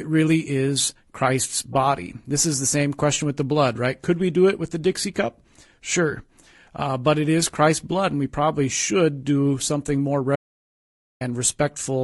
it really is Christ's body? This is the same question with the blood, right? Could we do it with the Dixie cup? Sure uh, but it is Christ's blood, and we probably should do something more reverent and respectful